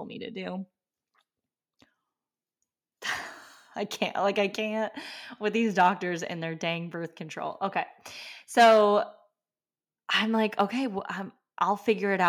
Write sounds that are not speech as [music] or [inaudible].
me to do. [sighs] I can't, like, I can't with these doctors and their dang birth control. Okay. So I'm like, okay, well, I'm, um, I'll figure it